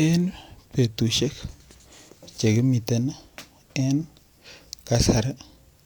En betushek chekimiten en kasari